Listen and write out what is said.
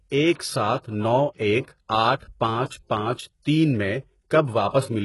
ایک سات نو ایک آٹھ پانچ پانچ تین میں کب واپس مِلے